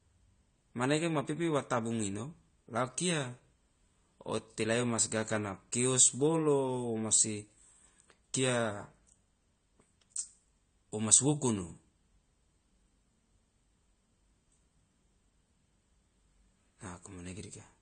manege ma pipi wa tabung ino la okia otilahi womasgakana kios bolo womaskia womas wukunu a komanege dika.